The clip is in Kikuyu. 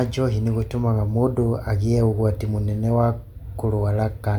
njohi nĩ gũtũmaga mũndũ agĩe ũgwati mũnene wa kũrũara